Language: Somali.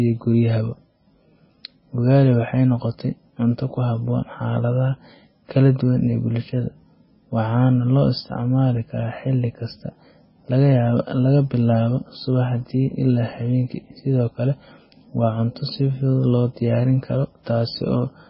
iyo guryaha. Ugali waxay noqotay cunto ku haboon xaaladaha kala duwan ee bulshada, waxaana loo isticmaalaa xilli kasta, laga bilaabo subaxdii ilaa habeenkii. Sidoo kale, waa cunto si fudud loo diyaarin karo, taasoo